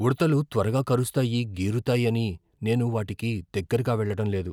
ఉడుతలు త్వరగా కరుస్తాయి, గీరుతాయని నేను వాటికి దగ్గరగా వెళ్ళడం లేదు .